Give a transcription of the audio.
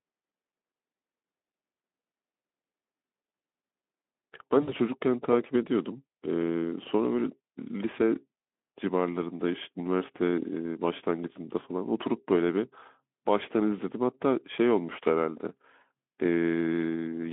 Ben çocukken takip ediyordum. Ee, sonra böyle lise civarlarında işte üniversite e, başlangıcında falan oturup böyle bir baştan izledim. Hatta şey olmuştu herhalde. Ee,